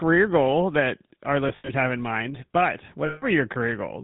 career goal that our listeners have in mind. But whatever your career goals,